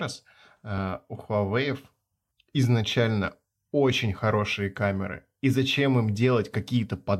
раз, э, у Huawei изначально очень хорошие камеры. И зачем им делать какие-то